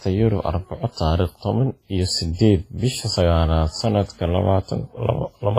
Yurub Arbaco tariq toban iyo sideed bisha sagalaad samadka labada